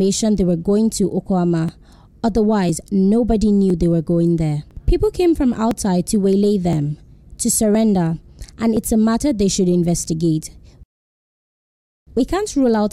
they were going to Okuama, Otherwise, nobody knew they were going there. People came from outside to waylay them, to surrender, and it's a matter they should investigate. We can't rule out